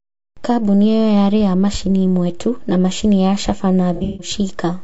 Kambuni ĩyo yarĩ na macini ĩmwe tu na macini ya caba na thimũ ciika